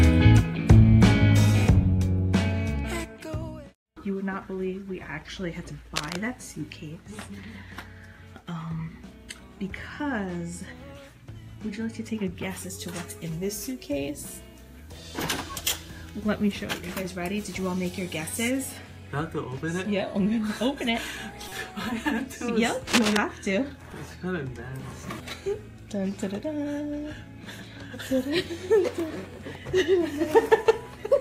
not believe we actually had to buy that suitcase um, because would you like to take a guess as to what's in this suitcase? Let me show you. You guys ready? Did you all make your guesses? I have to open it? Yeah, I'm gonna open it. I have to. Yep, you have to. It's kind of dun, da, da, da.